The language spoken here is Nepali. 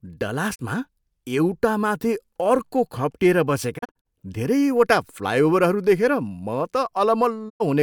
डलासमा एउटामाथि अर्को खप्टिएर बसेका धेरैवटा फ्लाइओभरहरू देखेर म त अलमल्ल हुने